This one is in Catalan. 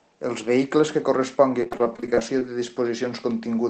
Els vehicles que correspongui per l'aplicació de disposicions contingudes